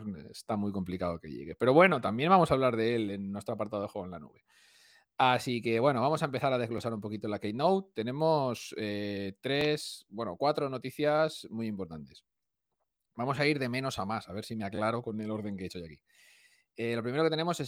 está muy complicado que llegue. Pero bueno, también vamos a hablar de él en nuestro apartado de juego en la nube. Así que bueno, vamos a empezar a desglosar un poquito la Keynote. Tenemos eh, tres, bueno, cuatro noticias muy importantes. Vamos a ir de menos a más, a ver si me aclaro con el orden que he hecho yo aquí. Eh, lo primero que tenemos es